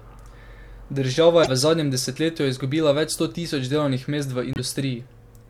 Država v zadnjem desetletju izgubila več sto tisoč delovnih mest v industriji.